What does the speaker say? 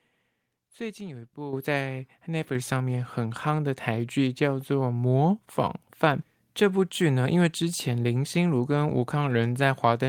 最近有一部在 Netflix 上面很夯的台剧，叫做《模仿犯》。这部剧呢，因为之前林心如跟吴康仁在华灯